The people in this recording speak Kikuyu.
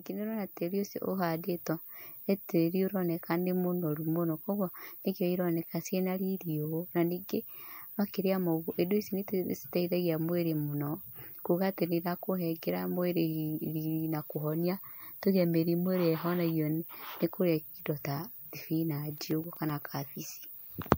Ningĩ nĩ ũrona tĩri ũcio ũhandĩtwo nĩ tĩri ũroneka nĩ mũnoru mũno. Koguo nĩkĩo ĩroneka ciena riri ũguo. Na ningĩ makĩria ma ũguo ĩndo ici nĩ citeithagia mwĩrĩ mũno. Kuga atĩ nĩ ĩrakũnengera mwĩrĩ riri na kũhonia tuge mĩrĩmũ ĩrĩa ĩhonagio nĩ kũrĩa indo ta thibinaji ũguo kana kabici.